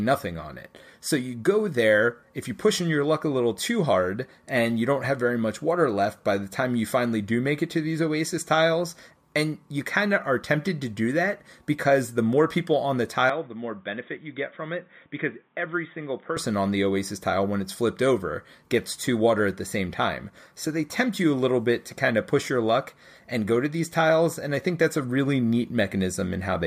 nothing on it. So you go there, if you push in your luck a little too hard and you don't have very much water left by the time you finally do make it to these oasis tiles, and you kind of are tempted to do that because the more people on the tile, the more benefit you get from it. Because every single person on the Oasis tile, when it's flipped over, gets two water at the same time. So they tempt you a little bit to kind of push your luck and go to these tiles. And I think that's a really neat mechanism in how they